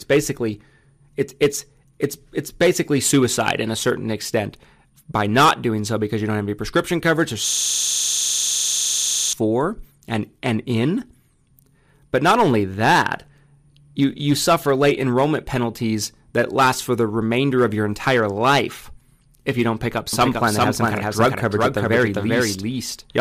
basically it's it's it's it's basically suicide in a certain extent by not doing so because you don't have any prescription coverage. There's so for and and in. But not only that, you you suffer late enrollment penalties that last for the remainder of your entire life if you don't pick up some plan that has some kind of drug coverage at the very least. You